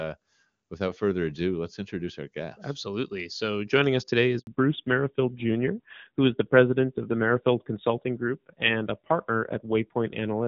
without further ado, let's introduce our guest. Absolutely. So, joining us today is Bruce Merrifield Jr., who is the president of the Merrifield Consulting Group and a partner at Waypoint Analytics.